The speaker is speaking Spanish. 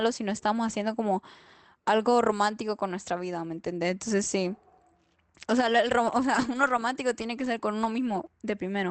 si no estamos haciendo como algo romántico con nuestra vida, ¿me entiendes? Entonces sí. O sea, uno romántico tiene que ser con uno mismo de primero.